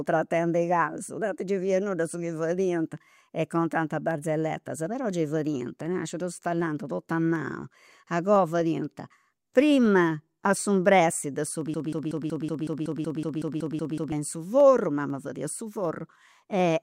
tratendi casu, tanti gei fiat nudda su chi fadiant e contant barzelletas, però gei fadiant, nasciu ddus tallant totu a manu, a goa fadiant prima a s'imbressi de su beni in su forru, mama fadiat su forru e